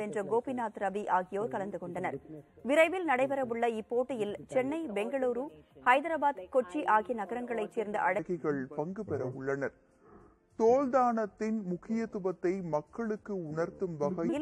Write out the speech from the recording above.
வென்ற கோபிநாத் ரவி ஆகியோர் கலந்து கொண்டனர் விரைவில் நடைபெறவுள்ள இப்போட்டியில் சென்னை பெங்களூரு ஹைதராபாத் கொச்சி ஆகிய நகரங்களைச் சேர்ந்த அழகிகள் பங்கு பெறவுள்ளனர் தோல்தானத்தின் முக்கியத்துவத்தை மக்களுக்கு உணர்த்தும் வகையில்